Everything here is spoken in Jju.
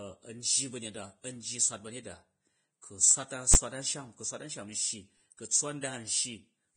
a jji ba̱nyet da, an jji swat ba̱nyet a ku̱ swat da swat a̱nsham ku swat amsham nshiyi ku̱ tswa nda nshyi